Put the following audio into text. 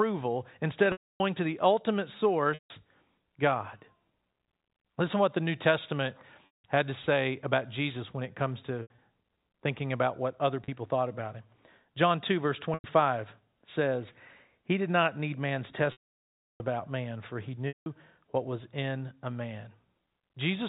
approval instead going to the ultimate source, God. Listen to what the New Testament had to say about Jesus when it comes to thinking about what other people thought about him. John 2, verse 25 says, He did not need man's testimony about man, for he knew what was in a man. Jesus